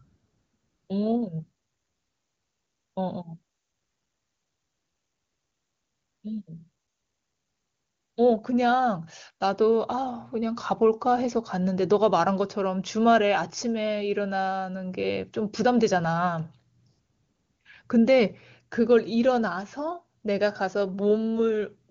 오, 어, 어. 음. 어, 그냥 나도 아, 그냥 가볼까 해서 갔는데 너가 말한 것처럼 주말에 아침에 일어나는 게 좀 부담되잖아. 근데 그걸 일어나서 내가 가서 몸을